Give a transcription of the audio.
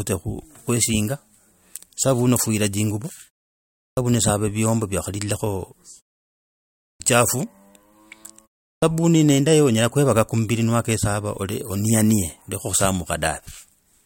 adzia kwisinga, ofuyila tsinguvo sabuni esavya vyomba vya wakulilaako vuchafu. Sabuni ne indai onyela kwekava kumumbili ne wekesava onianie ovule kusamuka dave